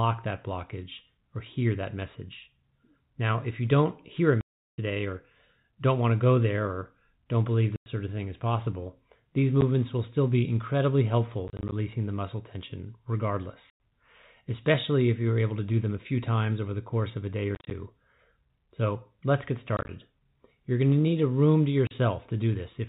that blockage or hear that message. Now, if you don't hear a today or don't want to go there or don't believe this sort of thing is possible, these movements will still be incredibly helpful in releasing the muscle tension regardless especially if you were able to do them a few times over the course of a day or two. So let's get started. You're going to need a room to yourself to do this if